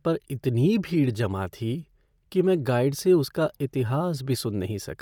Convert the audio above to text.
पर इतनी भीड़ जमा थी कि मैं गाइड से उसका इतिहास भी सुन नहीं